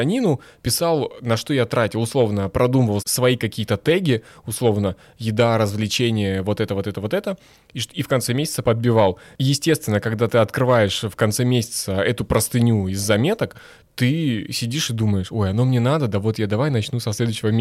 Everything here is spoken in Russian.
писанину, писал, на что я тратил, условно, продумывал свои какие-то теги, условно, еда, развлечения, вот это, вот это, вот это, и, и в конце месяца подбивал. естественно, когда ты открываешь в конце месяца эту простыню из заметок, ты сидишь и думаешь, ой, оно мне надо, да вот я давай начну со следующего